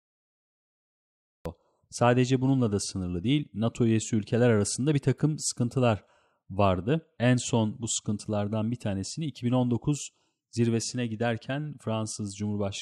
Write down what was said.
işgali NATO. Sadece bununla da sınırlı değil. NATO üyesi ülkeler arasında bir takım sıkıntılar vardı. En son bu sıkıntılardan bir tanesini 2019 zirvesine giderken Fransız Cumhurbaşkanı